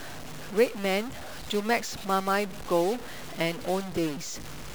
Red Man Dumex Mamil Gold and Owndays